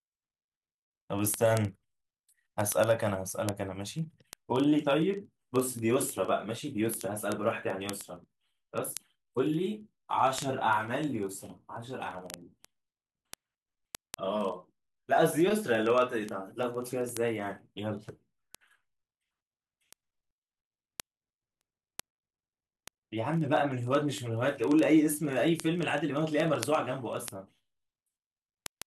طب استنى هسألك أنا هسألك أنا ماشي قول لي طيب بص دي يسرى بقى ماشي دي يسرى هسأل براحتي عن يسرى بس قول لي 10 أعمال ليسرى 10 أعمال آه لا قصدي يسرى اللي هو تلخبط فيها إزاي يعني يلا يا عم بقى من هواة مش من هواة قول أي اسم أي فيلم لعادل إمام هتلاقيها مرزوعة جنبه أصلا